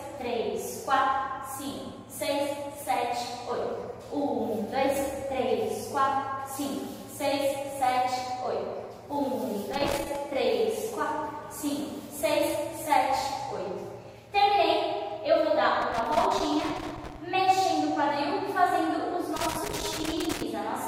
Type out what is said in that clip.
quatro, cinco, seis, sete, oito. Um, dois, três, quatro, cinco, seis, sete,